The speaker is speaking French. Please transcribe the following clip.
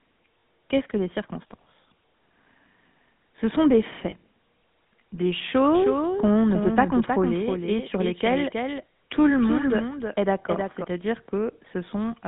Qu'est-ce que les circonstances Ce sont des faits, des choses qu'on ne peut pas contrôler et sur lesquelles tout le monde est d'accord. C'est-à-dire que ce sont